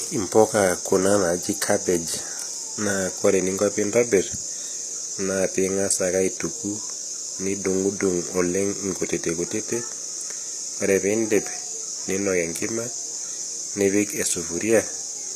Impuka Kuna naaji kabej ore eninko pee intobir, naa lee ing'as ake aituku, nidung'dung' oleng' inkutitik, ore pee indip niinok enkima , nipik esupuria